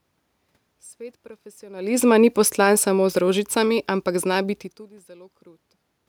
Svet profesionalizma ni postlan samo z rožicami, ampak zna biti tudi zelo krut.